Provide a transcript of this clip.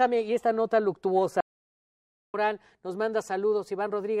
y esta nota luctuosa Morán, nos manda saludos, Iván Rodríguez,